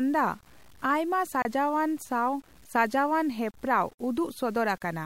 ᱥᱟᱱᱫᱟ ᱟᱭᱢᱟ ᱥᱟᱡᱟᱣᱟᱱᱼᱥᱟᱣ ᱥᱟᱡᱟᱣᱟᱱ ᱦᱮᱯᱨᱟᱣ ᱩᱫᱩᱜ ᱥᱚᱫᱚᱨ ᱟᱠᱟᱱᱟ